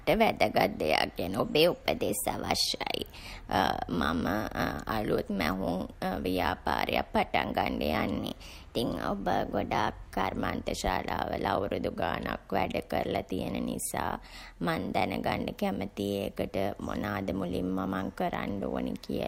මට වැදගත් දෙයක් ගැන ඔබේ උපදෙස් අවශ්‍යයි. මම අලුත් මැහුම් ව්‍යාපාරයක් පටන් ගන්ඩ යන්නේ. ඉතින් ඔබ ගොඩාක් කර්මාන්තශාලා වල අවුරුදු ගානක් වැඩ කරලා තියන නිසා මං දැනගන්ඩ කැමතියි ඒකට මොනාද මුලින්ම මං කරන්ඩ ඕනේ